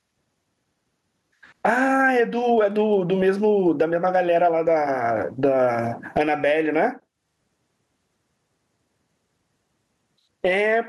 Ah, é do, é do, do mesmo, da mesma galera lá da, da Annabelle, né? É,